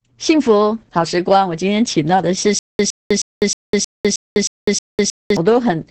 幸福好时光，我今天请到的是我都很